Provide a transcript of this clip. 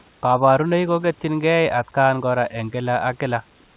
Kabarunoik ko ketyin gei atkaan koraa eng kila ak kila .